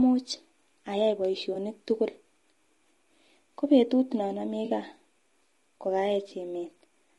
ayai boishonik tukul . Ko betut non omii gaa ko kayech emet